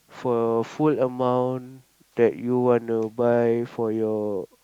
for full amount that you want to buy for your